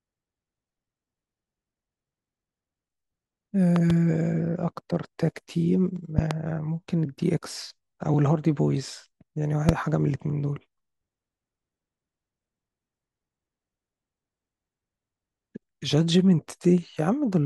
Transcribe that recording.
آه، اكتر تاج تيم آه، ممكن الدي اكس او الهاردي بويز يعني واحد حاجه من الاتنين دول جادجمنت دي يا عم